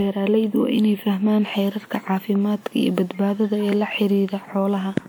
Beeralaydu waa inay fahmaan xeerarka caafimaadka iyo badbaadada ee la xidhiidha xoolaha.